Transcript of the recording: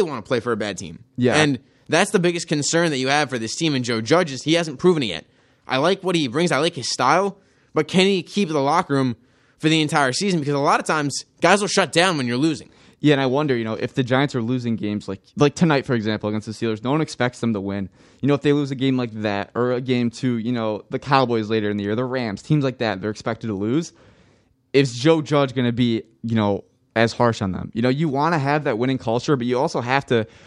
want to play for a bad team? Yeah. And that's the biggest concern that you have for this team and Joe Judge is he hasn't proven it yet. I like what he brings, I like his style, but can he keep the locker room for the entire season? Because a lot of times guys will shut down when you're losing. Yeah, and I wonder, you know, if the Giants are losing games like like tonight, for example, against the Steelers, no one expects them to win. You know, if they lose a game like that or a game to, you know, the Cowboys later in the year, the Rams, teams like that, they're expected to lose. Is Joe Judge going to be, you know, as harsh on them? You know, you want to have that winning culture, but you also have to